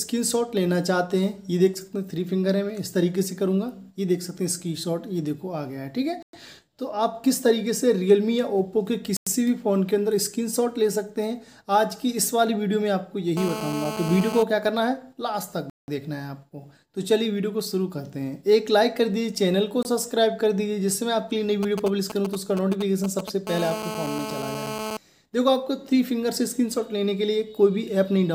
screen shot लेना चाहते हैं ये देख सकते हैं थ्री फिंगर है मैं इस तरीके से करूँगा ये देख सकते हैं स्क्रीन शॉट ये देखो आ गया है ठीक है तो आप किस तरीके से रियलमी या ओप्पो के किसी भी फ़ोन के अंदर स्क्रीन शॉट ले सकते हैं आज की इस वाली वीडियो में आपको यही बताऊँगा तो वीडियो को क्या करना है लास्ट तक देखना है आपको तो चलिए वीडियो को शुरू करते हैं एक लाइक कर दीजिए चैनल को सब्सक्राइब कर दीजिए जिससे मैं आपकी नई वीडियो पब्लिश करूँ तो उसका नोटिफिकेशन सबसे पहले आपके फ़ोन में चला जाए देखो आपको थ्री फिंगर से स्क्रीनशॉट लेने के लिए कोई भी ऐप नहीं